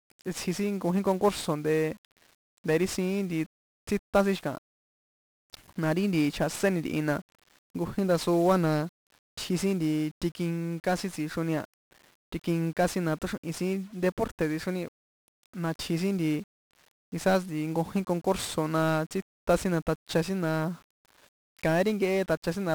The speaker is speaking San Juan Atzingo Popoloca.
itsji sin nkojin concurso de de ri siín nti tsítan sin xi̱kaha na ri nti chjaséni ntihi na nkojin ndasoa na tji sin nti tikinká sin tsoxroni a tikonká sin na tóxrihi̱n sin deporte̱ tsixroni na tji sin quizás nkojin concurso na tsítan sin na tjacha sin na kaín ri nkehe tjacha sin na